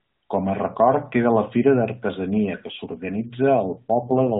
Com a record queda la fira d'artesania que s'organitza al poble